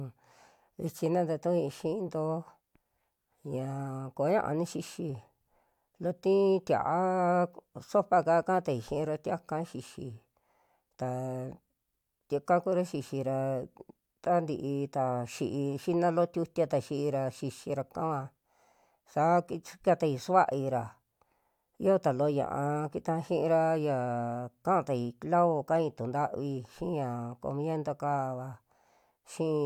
vichi na tatu'ui xiinto ña koñaa ni xixii, loo tii tia'a sopa'ka kaa tai xiira tiaka xixi, taa tiaka kua xixi ra taa ntiita xi'i, xina loo tiutia ta xii'ra xixira kava saa kix- xikatai suvaira yoo ta lo'o ña'a kita'a xi'ira yaa ka'atai clavo, ka'ai tu'un ntavi xiña komienta kaava, xii